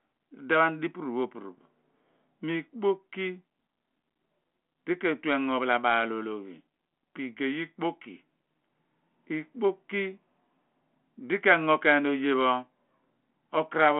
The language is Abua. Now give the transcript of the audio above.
odaphan dipuru pno opuru bo ikpoki di ke tue engo ophalabaal oloyhl pi igey ikpoki. Ikpoki di ke/tne engo oye